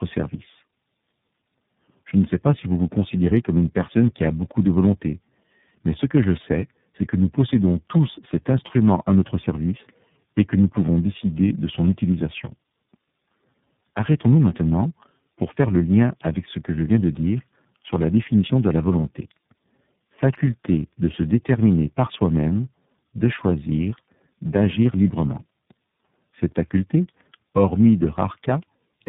service. Je ne sais pas si vous vous considérez comme une personne qui a beaucoup de volonté, mais ce que je sais, c'est que nous possédons tous cet instrument à notre service et que nous pouvons décider de son utilisation. Arrêtons-nous maintenant pour faire le lien avec ce que je viens de dire sur la définition de la volonté. Faculté de se déterminer par soi-même de choisir, d'agir librement. Cette faculté, hormis de rares cas,